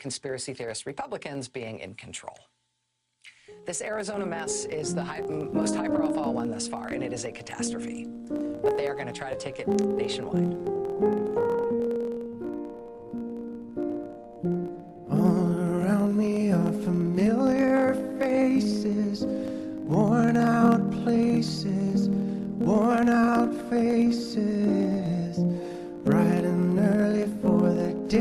conspiracy theorist Republicans being in control. This Arizona mess is the high, most high profile one thus far, and it is a catastrophe. But they are going to try to take it nationwide. All around me are familiar faces, worn out places, worn out faces, bright and early for the